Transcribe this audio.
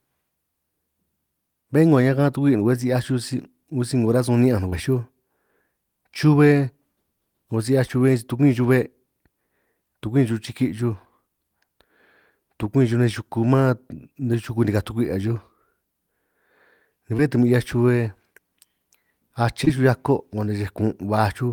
bé 'ngo ñan akan' tukwi' ngwe si 'hiaj chuj si 'ngo rasun ni'ñanj ngwej chuj, chuhue 'ngo si 'hiaj chuhue si tukwin chuj be', tukwin chuj chiki' chuj tukwin chuj nej chuku man nej chuku nikaj tukwi' nga chuj, bé ta min 'hiaj chuhue ache chuj hiako' 'ngo nej chej kun' baj chuj